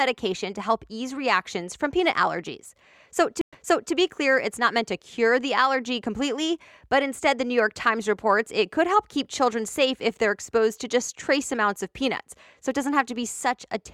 medication to help ease reactions from peanut allergies. So, to be clear, it's not meant to cure the allergy completely, but instead, the New York Times reports it could help keep children safe if they're exposed to just trace amounts of peanuts. So, it doesn't have to be such a